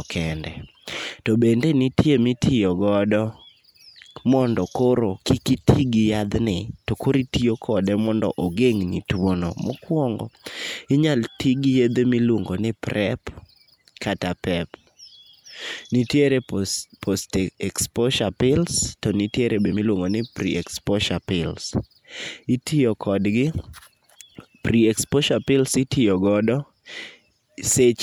kende. To bende nitie mitiyo godo mondo koro kik iti gi yadhni, to koro itiyo kode mondo ogeng'ni tuono. Mokwongo, inyalo ti gi yedhe miluongo ni prep kata pep. Nitiere post exposure pills, to nitiere be miluongoni pre exposure pills. Itiyo kodgi, pre exposure pills itiyo godo seche